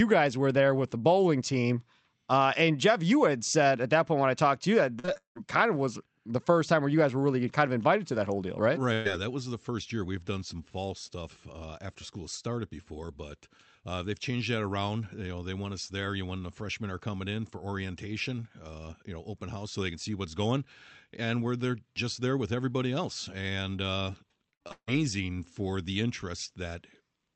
you guys were there with the bowling team. Uh, and Jeff, you had said at that point when I talked to you that that kind of was the first time where you guys were really kind of invited to that whole deal, right? Right. Yeah, that was the first year. We've done some fall stuff uh, after school started before, but uh, they've changed that around. You know, they want us there. You know, when the freshmen are coming in for orientation, uh, you know, open house so they can see what's going, and we're there just there with everybody else. And uh, amazing for the interest that